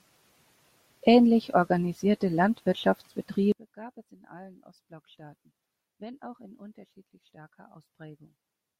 Ähnlich organisierte Landwirtschaftsbetriebe gab es in allen Ostblock-Staaten, wenn auch in unterschiedlich starker Ausprägung.